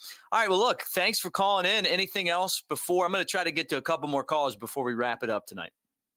All right. Well, look, thanks for calling in. Anything else before I'm going to try to get to a couple more calls before we wrap it up tonight.